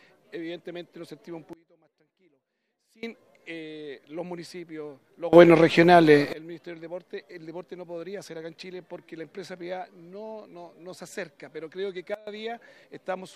evidentemente nos sentimos un poquito más tranquilos, sin eh, los municipios, los gobiernos regionales, el Ministerio del Deporte, el deporte no podría ser acá en Chile porque la empresa privada no, no, se acerca, pero creo que cada día estamos